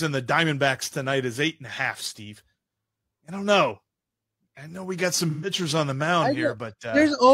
and the Diamondbacks tonight is eight and a half, Steve. I don't know. I know we got some pitchers on the mound here, but uh, there's